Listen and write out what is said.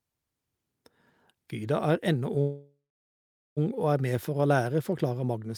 - Gyda er ennå ung og er med for å lære, forklarer Magnussen.